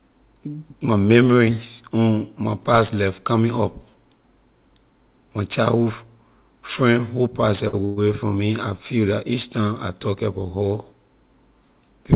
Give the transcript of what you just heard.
my memories on my pass life coming up my childhood friend who pass away from me I feel dah each time I talk about her